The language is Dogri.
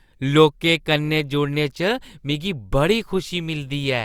लोकें कन्नै जुड़ने च मिगी बड़ी खुशी मिलदी